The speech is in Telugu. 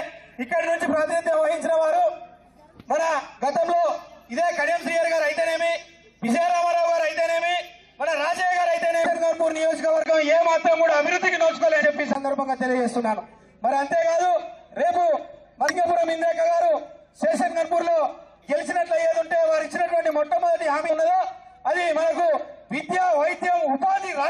ఇక్కడి నుంచి ప్రాతినిధ్యం వహించిన వారు మన గతంలో ఇదే కడియం శ్రీయర్ గారు అయితేనేమి విజయరామారావు గారు అయితేనేమి మన రాజయ్య గారు అయితేనేమి శేషన్ గంపూర్ నియోజకవర్గం ఏ మాత్రం కూడా అభివృద్ధికి నోచుకోలేదని చెప్పి సందర్భంగా తెలియజేస్తున్నాను మరి అంతేకాదు రేపు మన సింగపురం ఇంద్రక